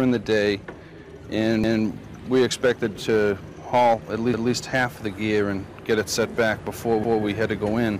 in the day, and we expected to haul at least half of the gear and get it set back before we had to go in